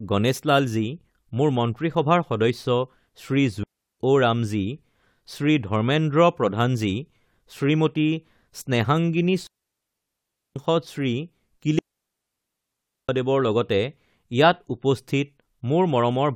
গণেশলালজী, মোৰ মন্ত্ৰীসভাৰ সদস্য শ্ৰী অ ৰামজী, শ্ৰী ধৰ্মেন্দ্ৰ প্ৰধানজী, শ্ৰীমতী স্নেহাংগিনী সাংসদ শ্ৰী কিলীকেশ সিংহদেৱৰ লগতে ইয়াত উপস্থিত মোৰ মৰমৰ